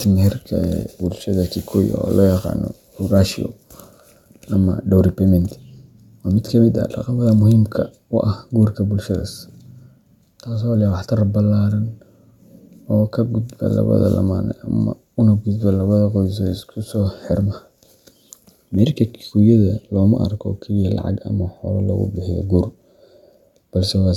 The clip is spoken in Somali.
maherka ee bulshada Kikuyu oo loo yaqaan ruracio ama dowry payment waa mid ka mid ah dhaqamada muhiimka u ah guurka bulshadaas, taasoo leh waxtar ballaaran oo ka gudba labada lamaane una gudba labada qoys ee isku soo xirma. Maherka Kikuyu-da looma arko oo keliya lacag ama xoolo lagu bixiyo guur, balse waa